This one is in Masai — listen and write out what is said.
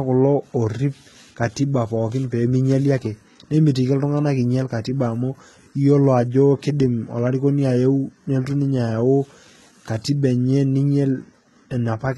kulo oorip katiba pookin peemeinyali ake nemitiki iltunganak einyal katiba amu iyolo ajoo keidim olarikoni aeeu nelotu ninye ayau katiba enye neinyal enapake